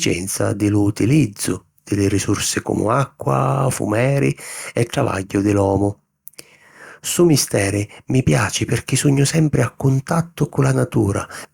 efficienza di lu utilizzu di li risursi comu acqua, fumeri e travagghiu di l’omu. Ssu misteri mi piaci pirchì sugnu sempri a cuntattu cu la natura